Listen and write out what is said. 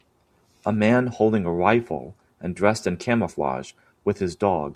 A man holding a rifle and dressed in camouflage with his dog